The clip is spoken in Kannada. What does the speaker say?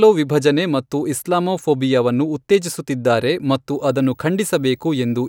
ವಿಭಜನೆ ಮತ್ತು ಇಸ್ಲಾಮೋಫೋಬಿಯಾವನ್ನು ಉತ್ತೇಜಿಸುತ್ತಿದ್ದಾರೆ ಮತ್ತು ಅದನ್ನು ಖಂಡಿಸಬೇಕು ಎಂದು